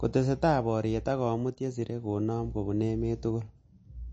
Kotestai boriet ak komut chesirei konom kopun emet tugul